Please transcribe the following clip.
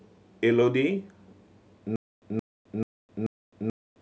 Elodie